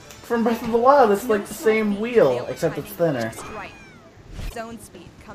from Breath of the Wild. It's like the same wheel, except it's thinner zone speed